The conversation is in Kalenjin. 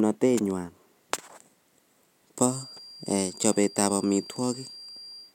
ng'omnotenywan bo chobetab amitwokik